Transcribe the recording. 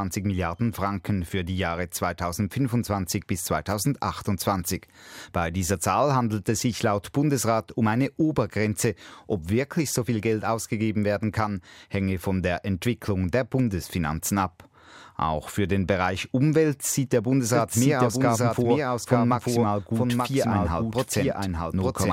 Milliarden Franken für die Jahre 2025 bis 2028. Bei dieser Zahl handelt es sich laut Bundesrat um eine Obergrenze. Ob wirklich so viel Geld ausgegeben werden kann, hänge von der Entwicklung der Bundesfinanzen ab. Auch für den Bereich Umwelt sieht der Bundesrat Mehrausgaben vor von maximal gut 4,5 Prozent. 0,1